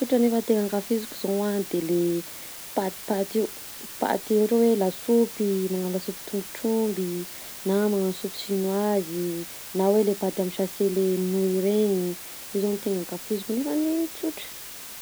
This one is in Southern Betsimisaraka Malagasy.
sotra nefa tena ankafiziko zao a de le patipaty io paty ohatra hoe lasopy magnano lasopy tongotr'omby na manano soupe chinoise na hoe le paty amin'ny sache le nouille regny io zao tena akafiziko nefany tsotra.